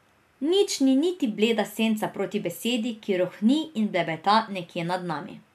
Nič ni niti bleda senca proti besedi, ki rohni in blebeta nekje nad nami.